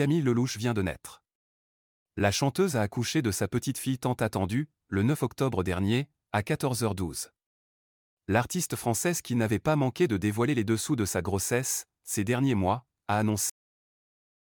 Camille Lelouch vient de naître. La chanteuse a accouché de sa petite fille tant attendue, le 9 octobre dernier, à 14h12. L'artiste française qui n'avait pas manqué de dévoiler les dessous de sa grossesse, ces derniers mois, a annoncé,